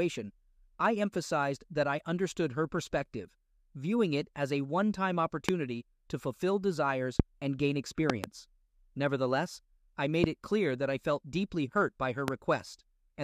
I emphasized that I understood her perspective, viewing it as a one-time opportunity to fulfill desires and gain experience. Nevertheless, I made it clear that I felt deeply hurt by her request, and